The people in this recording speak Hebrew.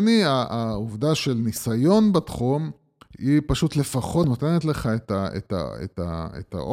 שני, העובדה של ניסיון בתחום, היא פשוט לפחות נותנת לך את, ה, את, ה, את, ה, את